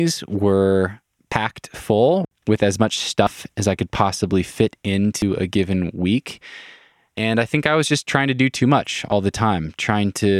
were packed full with as much stuff as I could possibly fit into a given week. And I think I was just trying to do too much all the time, trying to